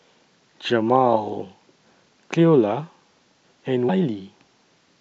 Jamaal Cleola and Wiley